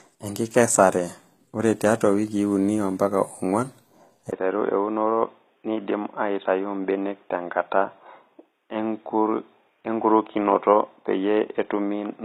Enkikesare:Ore tiatua wikii uni ompaka ong'uan aiteru eunore neidimi aitayu mbenek tenkata enkurokinoto peyie etumi